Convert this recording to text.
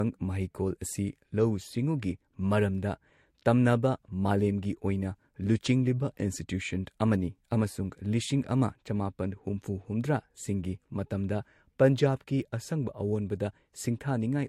ꯃꯍꯩꯀꯣꯜ ꯑꯁꯤ ꯂꯧꯎ ꯁꯤꯡꯎꯒꯤ ꯃꯔꯝꯗ ꯇꯝꯅꯕ ꯃꯥꯂꯦꯝꯒꯤ ꯑꯣꯏꯅ ꯂꯨꯆꯤꯡꯂꯤꯕ ꯏꯟꯁꯇꯤꯇ꯭ꯌꯨꯁꯟ ꯑꯃꯅꯤ ꯑꯃꯁꯨꯡ ꯂꯤꯁꯤꯡ ꯑꯃ ꯆꯃꯥꯄꯟ ꯍꯨꯝꯐꯨ ꯍꯨꯝꯗ꯭ꯔꯥ ꯁꯤꯡꯒꯤ ꯃꯇꯝꯗ ꯄꯟꯖꯥꯕꯀꯤ ꯑꯁꯪꯕ ꯑꯋꯣꯟꯕꯗ ꯁꯤꯡꯊꯥꯅꯤꯉꯥꯏ